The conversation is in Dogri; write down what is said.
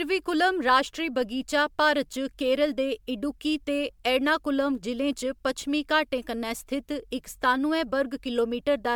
इरविकुलम राश्ट्री बगीचा भारत च केरल दे इडुक्की ते एर्णाकुलम जि'लें च पच्छमी घाटें कन्नै स्थित इक सतानुए वर्ग किलोमीटर दा